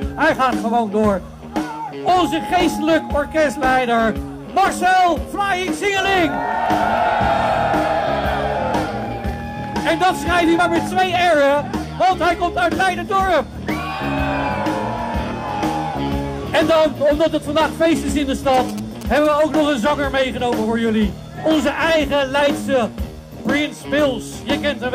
Hij gaat gewoon door onze geestelijk orkestleider Marcel Flying Singeling. En dat schrijft hij maar met twee R'en, want hij komt uit Dorp. En dan, omdat het vandaag feest is in de stad, hebben we ook nog een zanger meegenomen voor jullie. Onze eigen Leidse Prince Pils. Je kent hem